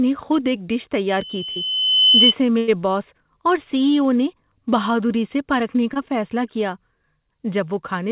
نے خود ایک ڈش تیار کی تھی جسے میرے باس اور سی ای او نے بہادری سے پرکھنے کا فیصلہ کیا۔ جب وہ کھانے